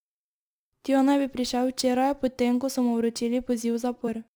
Tja naj bi prišel včeraj, po tem, ko so mu vročili poziv v zapor.